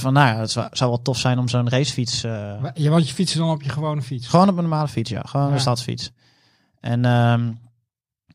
van, nou ja, het zou, wel tof zijn om zo'n racefiets... Uh, ja, want je fietst dan op je gewone fiets? Gewoon op een normale fiets, ja. Gewoon een stadsfiets. En ehm,